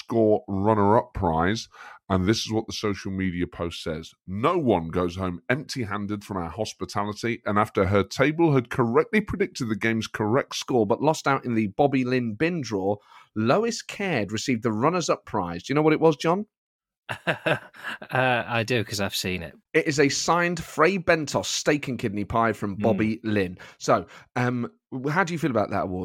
score runner up prize. And this is what the social media post says No one goes home empty handed from our hospitality. And after her table had correctly predicted the game's correct score but lost out in the Bobby Linn bin draw, Lois Caird received the runners up prize. Do you know what it was, John? uh, I do because I've seen it. It is a signed Fray Bentos steak and kidney pie from hmm. Bobby mm. Linn. So, um, how do you feel about that award?